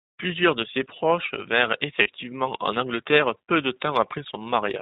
Plusieurs de ses proches vinrent effectivement en Angleterre peu de temps après son mariage.